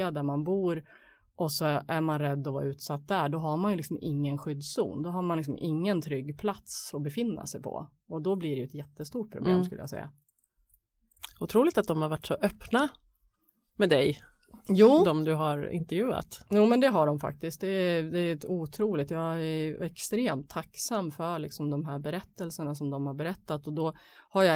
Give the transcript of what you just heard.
där man bor och så är man rädd att vara utsatt där, då har man ju liksom ingen skyddszon, då har man liksom ingen trygg plats att befinna sig på och då blir det ju ett jättestort problem mm. skulle jag säga. Otroligt att de har varit så öppna med dig Jo. De du har intervjuat. Jo men det har de faktiskt. Det är, det är ett otroligt. Jag är extremt tacksam för liksom de här berättelserna som de har berättat och då har jag